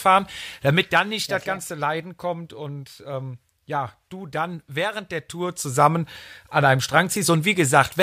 fahren, damit dann nicht ja, das ganze Leiden kommt und ähm, ja, du dann während der Tour zusammen an einem Strang ziehst. Und wie gesagt,